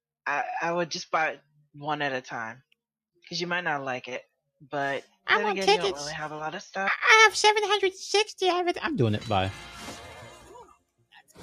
I, I would just buy one at a time. Because you might not like it, but I want again, tickets. you don't really have a lot of stuff. I have 760 of it. I'm doing it. Bye.